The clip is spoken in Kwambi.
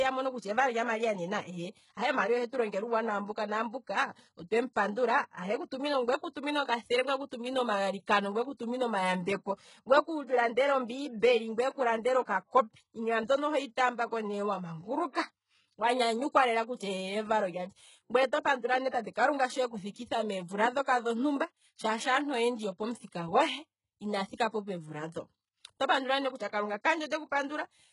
ya mono kutya evalo lya maria nena, eeye, aye maria ohetu longele uuwanawa mbuka naambuka, ohaye kutumine ne ngwee kutumina okathele, ngwee ku tumina omagalikano, ngwee ku tumina omayambek, ngwee ku landela ombiimbeli ngweeku landela oka kopi. iinima mbyono ohoyi taambako ne wamanguluka, kutya eeye evalo lyandje, ngweye to pandula ne tate kalunga sho eku thikitha meevula dhoka dhontumba, shaashi aantu oyendji yopomuthika gohe. inaya thikapo peemvula dho, topandula ne kutya kalunga kandje ondeku pandula,